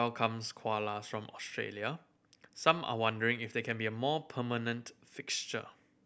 welcomes koalas from Australia some are wondering if they can be a more permanent fixture